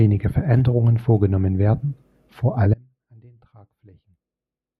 wenige Veränderungen vorgenommen werden, vor allem